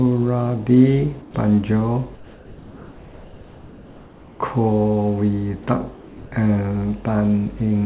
Suradi Parjo Khoo Oon Teik and Tan Eng